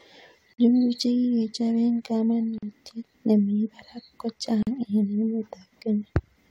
njuguk che kikechop eng' kamnutiet ne mii barak ko chang' eng' emet ab Kenya